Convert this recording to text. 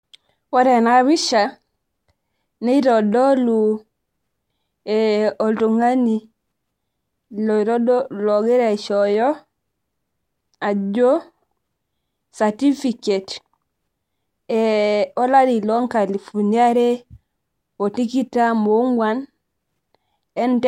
Ore ena pisha nitodolu oltungani logira aishooyo ajo certificate olari loonkalifuni are otikitam ogwan